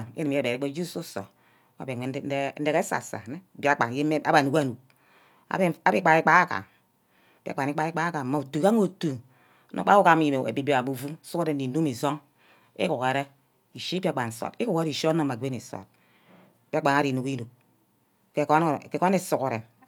ugume ire gba je usu sor mme oven wey ndege ke esa-sa biakpan ime abbe anuck-anuck abe igbai-igbai agam biakpan igbai-igbai agam, otu igaha otuwor abbe amang ebi-biri afu sughuren unime isung igwurure ishi mbiakpan isort, igwuhure ishi onor mma goni nsort biakpa ire inuck, inuck ke egomeh sughure,